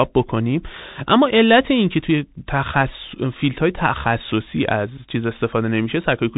بکنیم اما علت این که توی تخص... فیلت های تخصصی از چیز استفاده نمیشه سرکای